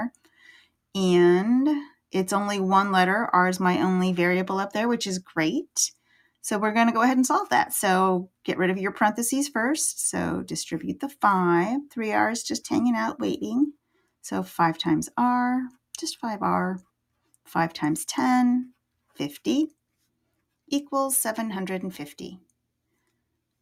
And it's only one letter. R is my only variable up there, which is great. So we're going to go ahead and solve that. So get rid of your parentheses first. So distribute the 5. 3r is just hanging out waiting. So 5 times r, just 5r. 5 times 10, 50 equals 750.